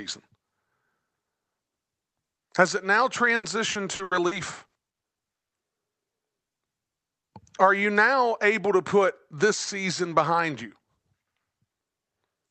season, has it now transitioned to relief? Are you now able to put this season behind you?